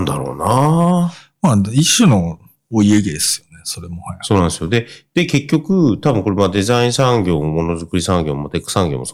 んだろうなまあ、一種のお家芸ですよね、それも。そうなんですよ。で、で、結局、多分これ、まあデザイン産業もものづくり産業もテック産業も